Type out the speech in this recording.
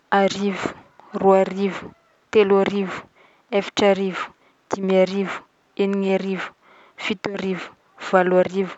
arivo, roa arivo, telo arivo, efatra arivo, dimy arivo, enigna arivo, fito arivo, valo arivo,